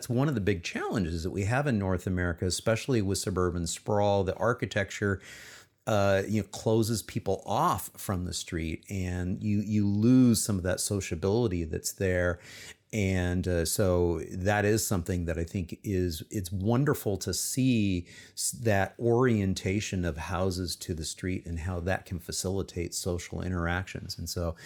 one of the big challenges that we have in north america especially with suburban sprawl the architecture uh, you know closes people off from the street and you you lose some of that sociability that's there and uh, so that is something that I think is it's wonderful to see that orientation of houses to the street and how that can facilitate social interactions. And so,